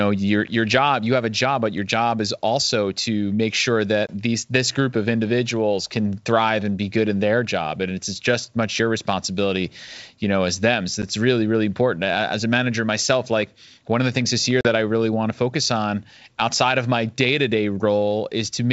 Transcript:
know your your job you have a job but your job is also to make sure that these this group of individuals can thrive and be good in their job and it's just much your responsibility you know, as them. So it's really, really important. As a manager myself, like one of the things this year that I really want to focus on outside of my day to day role is to